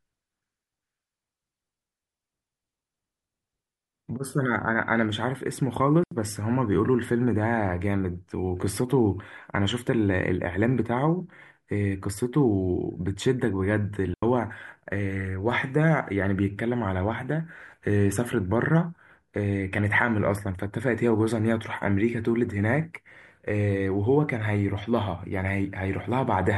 بص انا انا انا مش عارف اسمه خالص بس هما بيقولوا الفيلم ده جامد وقصته انا شفت ال- الاعلان بتاعه إيه، قصته بتشدك بجد اللي هو إيه، واحدة يعني بيتكلم على واحدة إيه، سافرت بره إيه، كانت حامل اصلا فاتفقت هي وجوزها ان هي تروح امريكا تولد هناك إيه، وهو كان هيروح لها يعني هي- هيروح لها بعدها